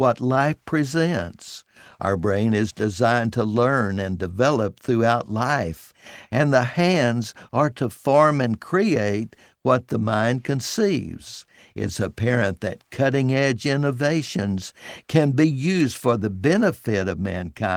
what life presents. Our brain is designed to learn and develop throughout life, and the hands are to form and create what the mind conceives. It's apparent that cutting edge innovations can be used for the benefit of mankind